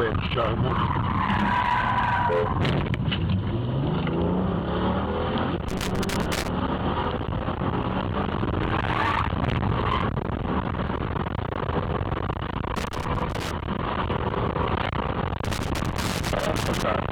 Ben Sherwood.